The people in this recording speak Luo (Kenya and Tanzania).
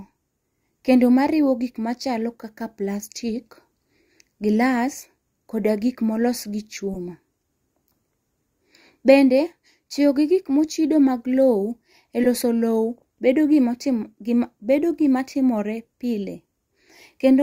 kendo mariwo gik machalo kaka plastik, gilas koda gik molos gi chuma. Bende tiyo gi gik mochido mag lowo,e loso lowo bedo gimatimore pile, kendo